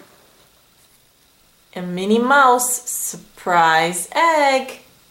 A Minnie Mouse surprise egg.